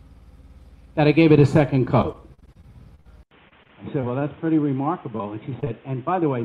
that I gave it a second coat. I said, Well, that's pretty remarkable. And she said, And by the way, Mr.